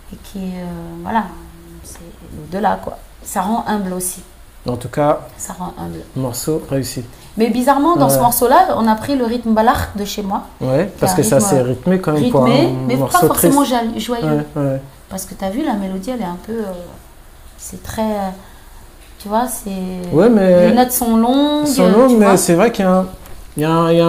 Et qui est, euh, voilà, c'est au-delà, quoi. Ça rend humble aussi. En tout cas, ça rend humble. morceau réussi. Mais bizarrement, dans ce morceau-là, on a pris le rythme balar de chez moi. Ouais, parce que ça s'est rythmé quand même. Rythmé, mais pas forcément joyeux. Ouais, parce que tu as vu, la mélodie, elle est un peu. Euh, c'est très. Tu vois, c'est. Les notes sont longues. Sont euh, longues, mais c'est vrai qu'il y a un. Il y, a